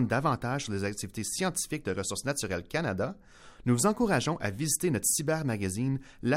davantage sur les activités scientifiques de Ressources naturelles Canada, nous vous encourageons à visiter notre cybermagazine La